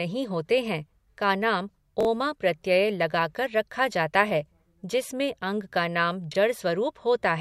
नहीं होते हैं, का नाम ओमा प्रत्यय लगा कर रखा जाता है, जिसमें अंग का नाम जड़ स्वरूप होता